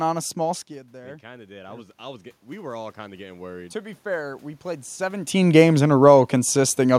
on a small skid there. They kind of did. I was I was get, we were all kind of getting worried. To be fair, we played 17 games in a row consisting of